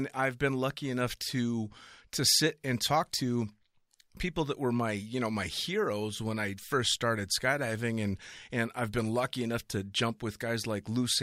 I've been lucky enough to to sit and talk to people that were my you know my heroes when I first started skydiving, and and I've been lucky enough to jump with guys like Lou